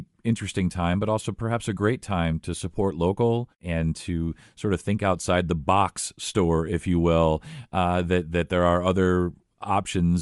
interesting time, but also perhaps a great time to support local and to sort of think outside the box store, if you will. Uh, that that there are other options